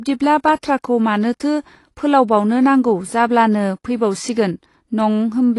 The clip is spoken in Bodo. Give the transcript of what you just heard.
बिब्दिब्ला बाथ्राखौ मानोथो फोलावबावनो नांगौ जाब्लानो फैबावसिगोन नङ होमब्ला.